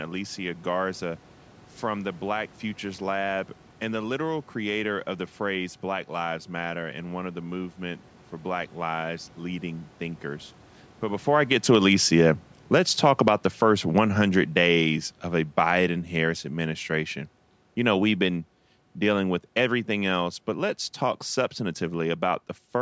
Alicia Garza from the Black Futures Lab and the literal creator of the phrase Black Lives Matter and one of the movement for Black Lives leading thinkers. But before I get to Alicia, let's talk about the first 100 days of a Biden Harris administration. You know, we've been dealing with everything else, but let's talk substantively about the first